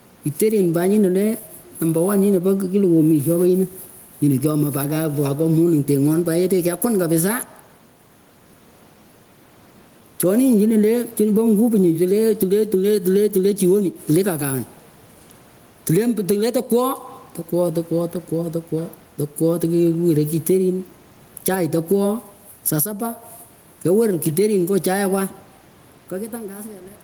kitherin nyih le pat number one kilukugh lunchi pan kokyam pan pat number one kilukugh mishoh kheinah nyineh kyomah pa kawh pa ngoh ngoh monung teghoh pa yeteh kekhwir kapisa chonih chineh pa nguvu tletteh jioni tleh kaghkaaghn tleh tekwoghoh tekwoghohi tekwoghoh tekwoghoh tekwoghoh tekwoghoh tiana kitheri kitherin chai tekwagha saa saba kewir kitherin ngoh chaekwoh kakitagh kasik kelet